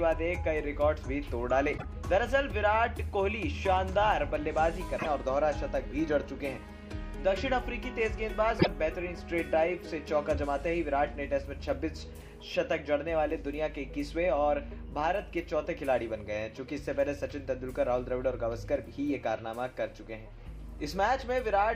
बाद एक कई रिकॉर्ड्स भी तोड़ डाले दरअसल विराट कोहली शानदार बल्लेबाजी कर और दोहरा शतक भी जड़ चुके हैं दक्षिण अफ्रीकी तेज गेंदबाज पर बेहतरीन स्ट्रेट ड्राइव से चौका जमाते ही विराट ने टेस्ट में 26 शतक जड़ने वाले दुनिया के इक्कीसवें और भारत के चौथे खिलाड़ी बन गए हैं चूंकि इससे पहले सचिन तेंदुलकर राहुल द्रविड़ और गावस्कर भी ये कारनामा कर चुके हैं इस मैच में विराट